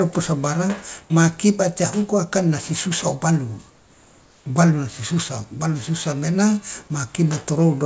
posabarang maakibat yahuku akannasi susa o balu balu nosi susa balu susa maena maakibat torou